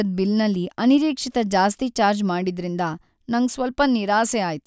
ಬಿಲ್ನಲ್ಲಿ ಅನಿರೀಕ್ಷಿತ ಜಾಸ್ತಿ ಚಾರ್ಜ್ ಮಾಡಿದ್ರಿಂದ ನಂಗ್ ಸ್ವಲ್ಪ ನಿರಾಸೆ ಆಯ್ತ್.